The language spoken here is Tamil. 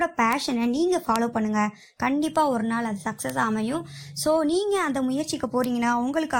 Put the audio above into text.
பேஷனை நீங்கள் ஃபாலோ பண்ணுங்கள் கண்டிப்பாக ஒரு நாள் அது சக்ஸஸ் அமையும் ஸோ நீங்கள் அந்த முயற்சிக்க போகிறீங்கன்னா உங்களுக்காக